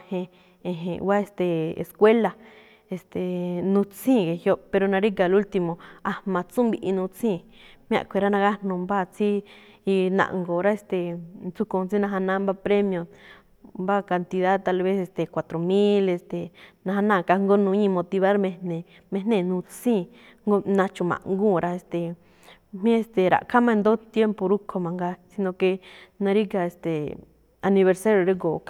xuajen, e̱je̱n i̱ꞌwá e̱ste̱e̱, escuela, e̱ste̱e̱, nutsíi̱n ge̱jyoꞌ, pero naríga̱ al último, a̱jma̱ atsú mbiꞌi nutsíi̱n, mí a̱ꞌkhue̱n rá nagájnuu mbáa tsí na̱ꞌngo̱o̱ rá, ste̱e̱, tsúꞌkho̱ juun tsí najanáá mbá premio, mbá cantidad, tal vez cuatro mil, e̱ste̱e̱, najanáa̱, kajngó nuñíi̱ motivar me̱jne̱e̱ mejnée̱ nutsíi̱n, jngó nacho̱ ma̱ꞌngúu̱n rá. E̱ste̱e̱, mí ra̱ꞌkhá máꞌ e̱ndo̱ó tiempo rúꞌkho̱ mangaa, sino que naríga̱, e̱ste̱e̱, aniversario régo̱o̱